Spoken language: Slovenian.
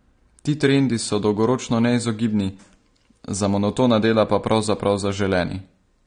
Ti trendi so dolgoročno neizogibni, za monotona dela pa pravzaprav zaželeni.